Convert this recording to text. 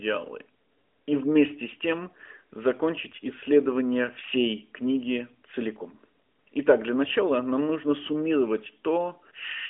идеалы?» и вместе с тем закончить исследование всей книги целиком. Итак, для начала нам нужно суммировать то, что